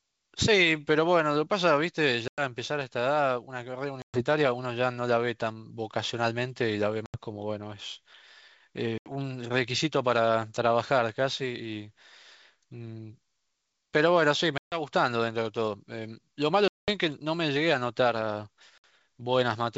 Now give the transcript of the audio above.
Sí, pero bueno, lo que pasa, viste, ya empezar a esta edad, una carrera universitaria, uno ya no la ve tan vocacionalmente y la ve más como, bueno, es eh, un requisito para trabajar casi y mm, Pero bueno, sí, me gustando dentro de todo. Em, lo malo también que no me llegué a anotar a buenas